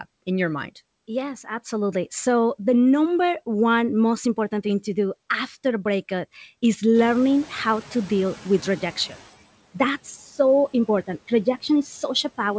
in your mind? Yes, absolutely. So, the number one most important thing to do after a breakup is learning how to deal with rejection. That's so important. Rejection is such a powerful